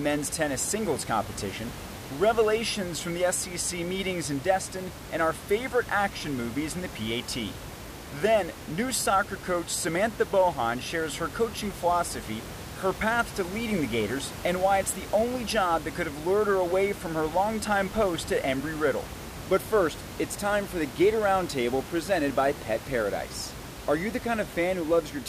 men's tennis singles competition, revelations from the SEC meetings in Destin, and our favorite action movies in the PAT. Then, new soccer coach Samantha Bohon shares her coaching philosophy, her path to leading the Gators, and why it's the only job that could have lured her away from her longtime post at Embry Riddle. But first, it's time for the Gator Roundtable presented by Pet Paradise. Are you the kind of fan who loves your